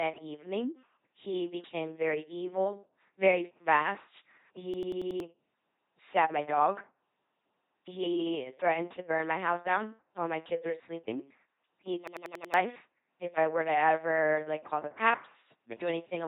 that evening. He became very evil very fast. He stabbed my dog. He threatened to burn my house down while my kids were sleeping. He threatened life if I were to ever like call the cops or do anything